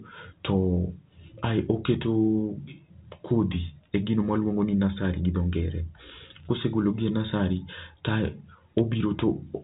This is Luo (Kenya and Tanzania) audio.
ae oketo kodhi e gino ma waluongo ni nursery gi dho ngere, kosegolo gi e nursery ae obiro to